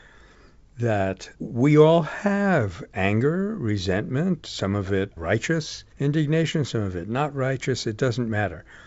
That we all have anger, resentment, some of it righteous, indignation, some of it not righteous, it doesn't matter.